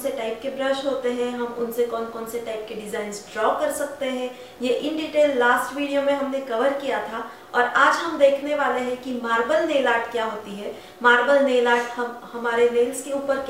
से टाइप के ब्रश होते हैं हम उनसे कौन कौन से टाइप के डिज़ाइंस ड्रॉ कर सकते हैं ये इन डिटेल लास्ट वीडियो में हमने कवर किया था और आज हम देखने वाले हैं कि मार्बल नेल आर्ट क्या होती है मार्बल नेल आर्ट हम हमारे नेल्स के ऊपर